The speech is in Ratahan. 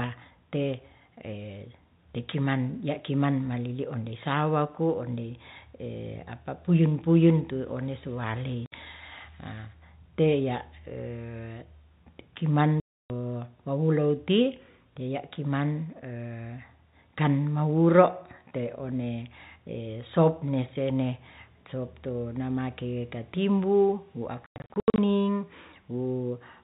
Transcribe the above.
te kiman ya' kiman malili ondesawa ko onde puyun-puyun tu ondesu waley te ya' kiman wawulow ti te ya' kiman kan mawuro' te one sop nesene sop tu namake katimbu, wo akar kuning, wo